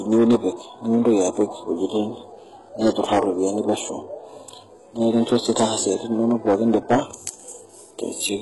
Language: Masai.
niyieu nipik nemintoki apik iwuejitin naiturraa iropiyiani pesho naa kakincho sii taasa isiaitin inonok indipa tesiokinoto